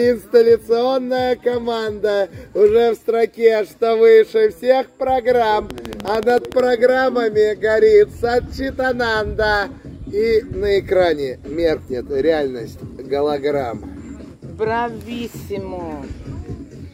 Деинсталляционная команда уже в строке, что выше всех программ, а над программами горит Садчитананда. И на экране меркнет реальность голограмм. Брависсимо!